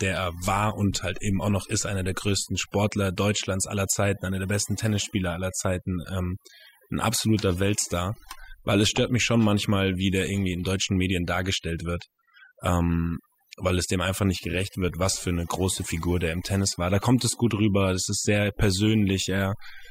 der er war und halt eben auch noch ist, einer der größten Sportler Deutschlands aller Zeiten, einer der besten Tennisspieler aller Zeiten, ähm, ein absoluter Weltstar, weil es stört mich schon manchmal, wie der irgendwie in deutschen Medien dargestellt wird, ähm, weil es dem einfach nicht gerecht wird, was für eine große Figur der im Tennis war. Da kommt es gut rüber, es ist sehr persönlich, er